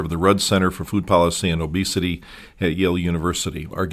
of the Rudd Center for Food Policy and Obesity at Yale University. Our guest